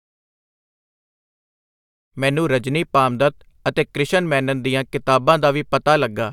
ਮਾਰਕਸਵਾਦ ਬਾਰੇ ਕਿਤਾਬਾਂ ਪੜ੍ਹਦਿਆਂ ਮੈਨੂੰ ਰਜਨੀ ਪਾਮਦੱਤ ਅਤੇ ਕ੍ਰਿਸ਼ਨ ਮੈਨਨ ਦੀਆਂ ਕਿਤਾਬਾਂ ਦਾ ਵੀ ਪਤਾ ਲੱਗਾ.